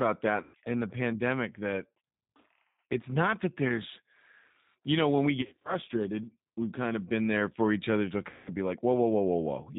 about that in the pandemic that it's not that there's you know, when we get frustrated, we've kind of been there for each other to kind of be like, whoa, whoa, whoa, whoa, whoa.